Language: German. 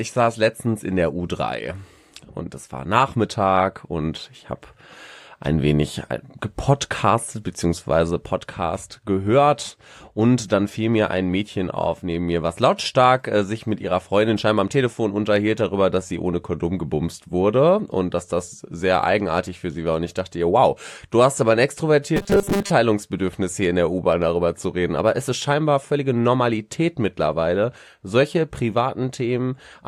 ich saß letztens in der U3 und es war Nachmittag und ich habe ein wenig äh, gepodcastet beziehungsweise Podcast gehört und dann fiel mir ein Mädchen auf neben mir, was lautstark äh, sich mit ihrer Freundin scheinbar am Telefon unterhielt darüber, dass sie ohne Kondom gebumst wurde und dass das sehr eigenartig für sie war und ich dachte ihr, wow, du hast aber ein extrovertiertes Mitteilungsbedürfnis hier in der U-Bahn darüber zu reden, aber es ist scheinbar völlige Normalität mittlerweile, solche privaten Themen